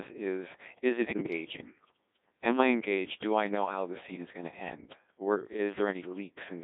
is is it engaging? am I engaged? Do I know how the scene is going to end? Or is there any leaks in